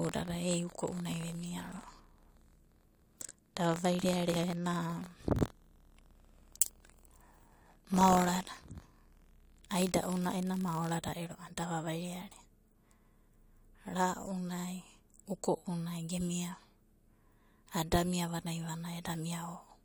iboudadai uko'unai emia ro'ava. Da vavairearea ena maorada. Aida'una ero ena maorada ero a'ana da vavairearea ra'unai, uko'unai gemiava ada eda mia vanai vanai o